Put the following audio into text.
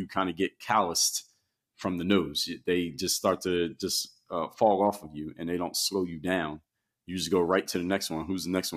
kind of get calloused from the no's. They just start to just uh, fall off of you, and they don't slow you down. You just go right to the next one. Who's the next one